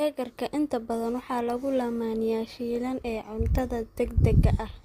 Burgers inta badan waxaa lagu lammaaniyaa shiilan ee cuntada degdega ah.